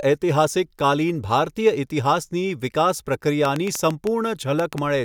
પ્રાગઐતિહાસિક કાલીન ભારતીય ઈતિહાસની વિકાસ પ્રક્રિયાની સંપૂર્ણ ઝલક મળે